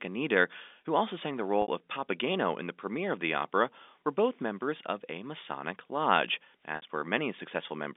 Schikaneder, who also sang the role of Papageno in the premiere of the opera, were both members of a Masonic lodge, as were many successful